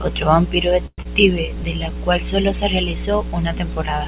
otro vampiro detective, de la cual solo se realizó una temporada.